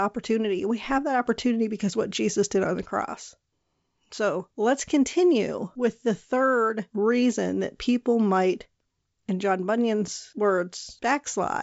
opportunity. We have that opportunity because what Jesus did on the cross. So let's continue with the third reason that people might, in John Bunyan's words, backslide.